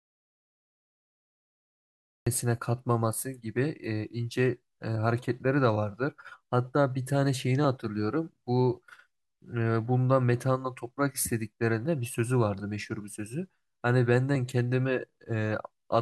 bünyesine katmaması gibi e, ince e, hareketleri de vardır. Hatta bir tane şeyini hatırlıyorum. Bu e, bundan metanla toprak istediklerinde bir sözü vardı meşhur bir sözü. Hani benden kendimi e,